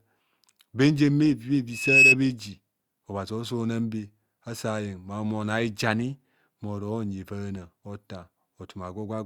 benjen bhevi bhevi sara bheji obhazi oso na mbe ase ma ma ono haijani moronyi evana ota otu ma gwo gwa